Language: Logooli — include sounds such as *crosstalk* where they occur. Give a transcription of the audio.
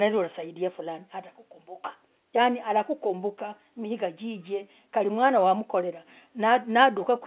ulasaidia fulaani atakumbuka yani arakukumbuka miigaa jijij *hesitation* kandii mwana mwamkorerah nadukah